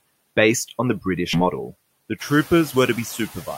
based on the British model. The troopers were to be supervised